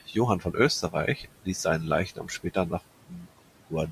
Johann von Österreich ließ seinen Leichnam später nach Guadix